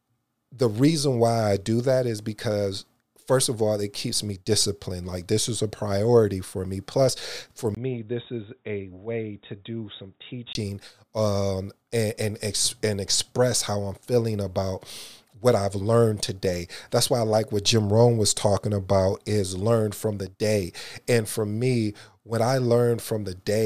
the reason why I do that is because first of all it keeps me disciplined like this is a priority for me plus for me this is a way to do some teaching um, and and, ex- and express how I'm feeling about what I've learned today. That's why I like what Jim Rohn was talking about is learn from the day. And for me, what I learned from the day